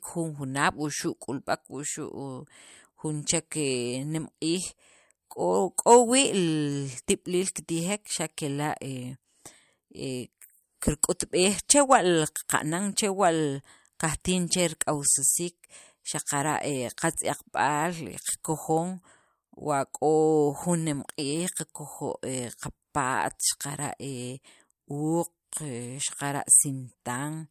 jun junaab', wuxu' k'ulb'ek, wuxu' jun chek nemq'iij k'o wii' li tib'iliil kitijek xa' kela' he kirkutb'ej chewa' li qana'n chewa' li kajatijin che rak'awsisiik xaqara' qatz'yaqb'al qakojon wa k'o jun nemq'iij qakojo' he qapa't, xaqara' he uuq, xaqara' sintan